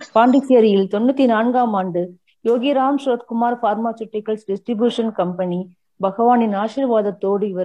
பாண்டிச்சேரியில் தொண்ணூத்தி நான்காம் ஆண்டு Yogiram Suratkumar pharmaceuticals distribution company பகவானின் ஆசீர்வாதத்தோடு